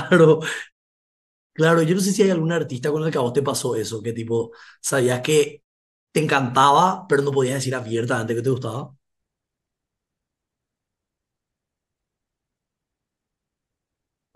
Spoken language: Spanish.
claro, yo no sé si hay algún artista con el que a vos te pasó eso, que tipo, sabías que te encantaba, pero no podías decir abiertamente que te gustaba.